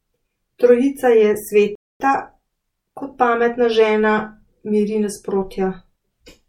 Trojica je sveta, kot pametna žena, miri nasprotja.